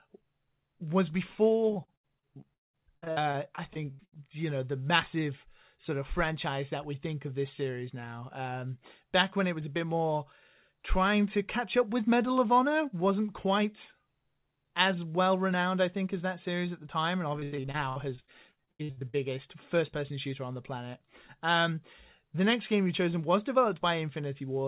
was before. Uh, I think you know the massive sort of franchise that we think of this series now. Um, back when it was a bit more trying to catch up with Medal of Honor, wasn't quite as well renowned, I think, as that series at the time, and obviously now has is the biggest first person shooter on the planet. Um, the next game you've chosen was developed by Infinity Ward